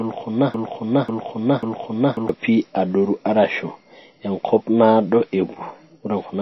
inkwapi adoru, arashu enkop naado epuo. Ore kuna